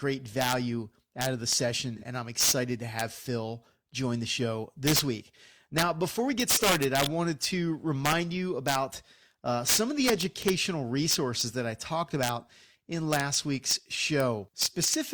great value out of the session, and I'm excited to have Phil join the show this week. Now, before we get started, I wanted to remind you about uh, some of the educational resources that I talked about in last week's show. Specifically,